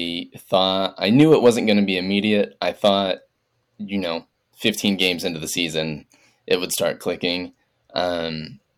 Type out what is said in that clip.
thought I knew it wasn't going to be immediate. I thought, you know, 15 games into the season, it would start clicking. Um,